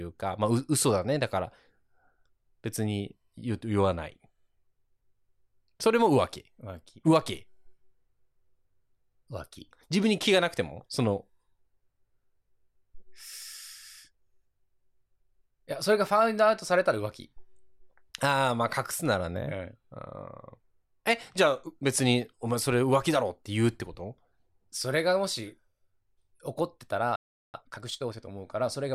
うかまあ嘘だねだから別に言わないそれも浮気浮気浮気浮気。自分に気がなくてもその、いや、それがファウンドアウトされたら浮気。ああ、まあ隠すならね。え、じゃあ別に、お前それ浮気だろって言うってことそれがもし、怒ってたら隠し通せと思うから、それが